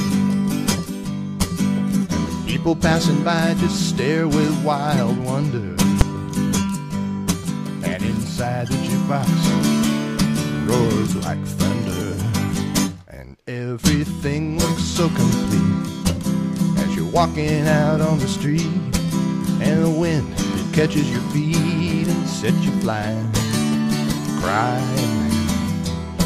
People passing by just stare with wild wonder. And inside the jukebox roars like thunder. And everything looks so complete as you're walking out on the street. And the wind catches your feet and sets you flying, crying.